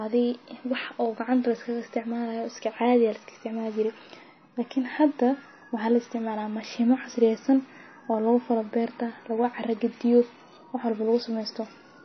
adi wax oo gacanta liskalaisticmalay wax iskacadi aa laisticmali jire , lakin hada waxaa laisticmalaa mashimo casriyesan oo laugukala berto lugucara gadiyo oo wax walbo lagusameysto.